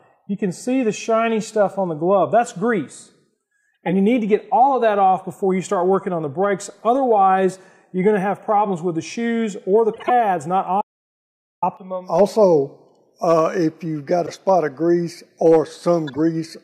You can see the shiny stuff on the glove. That's grease. And you need to get all of that off before you start working on the brakes. Otherwise, you're going to have problems with the shoes or the pads not optimum. Also, uh, if you've got a spot of grease or some grease,